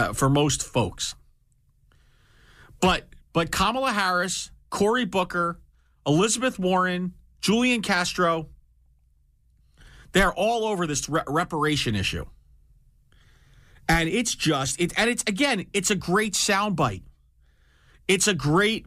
uh, for most folks. But but Kamala Harris, Cory Booker, Elizabeth Warren, Julian Castro, they're all over this re- reparation issue. And it's just it and it's again, it's a great soundbite. It's a great